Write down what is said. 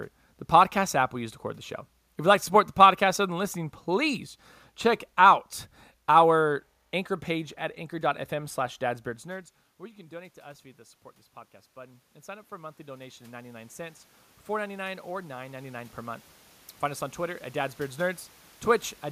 the podcast app we use to record the show. If you'd like to support the podcast other than listening, please check out our anchor page at anchor.fm slash dadsbeardsnerds, where you can donate to us via the support this podcast button and sign up for a monthly donation of 99 cents, 4.99 or 9.99 per month. Find us on Twitter at dadsbeardsnerds. Twitch at